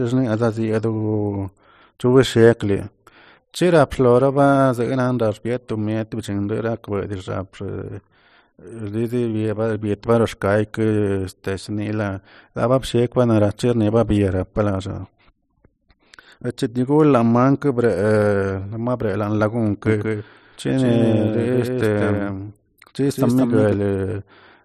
xniaxa xniedo chobeshkle cheraplorobə na zegnal dan xbiet miet checherakbel dixxabxee lidi biertma bietrmaraxkay ke este snila labshe chenara chene labera palallaa echitigonla makbree malabre lalagun chini re este chi sanmiguele